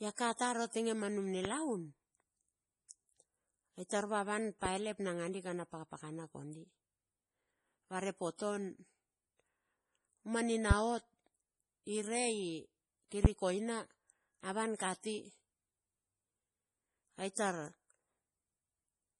ia ka tar a tinge ma num nilaun, ai tar va wan paelep nangadi kan na pakapakana kondi, va re poton. Manina ot ire i kir i koina, a wan kati ai tar